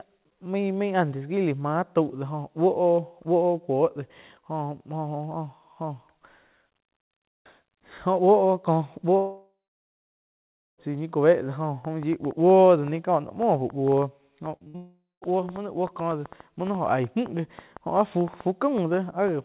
main-main-main antes gi lá máh tau do jo buoh óh. Buoh óh cuo do jo-jo-jo, buoh oh ko ñi cube dho jo mian yoih do buoh oh ni co noh muoh uh buoh muoh-muoh ni buoh ko déh muo jo mju gí oh áh fu-fu caum dhé áh gá